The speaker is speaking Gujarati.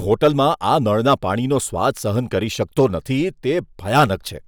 હોટલમાં આ નળના પાણીનો સ્વાદ સહન કરી શકતો નથી, તે ભયાનક છે.